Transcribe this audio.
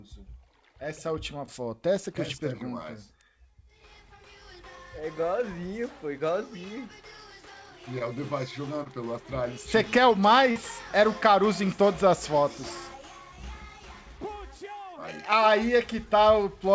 Essa é última foto, essa que essa eu te é pergunto. É, é igualzinho, pô, igualzinho. E é o Device jogando pelo Astralis. Você quer o mais? Era o Caruso em todas as fotos. Aí é que tá o plot